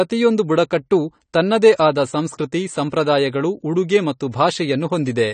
ಪ್ರತಿಯೊಂದು ಬುಡಕಟ್ಟೂ ತನ್ನದೇ ಆದ ಸಂಸ್ಕೃತಿ, ಸಂಪ್ರದಾಯಗಳು, ಉಡುಗೆ ಮತ್ತು ಭಾಷೆಯನ್ನು ಹೊಂದಿದೆ.